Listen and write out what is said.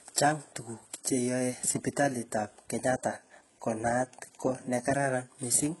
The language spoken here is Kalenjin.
Chang tuguk che yae sipitalit ap Kenyatta ko naat ko ne kararan misssing